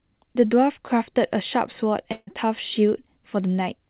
the dwarf crafted A sharp sword and A tough shield for the knight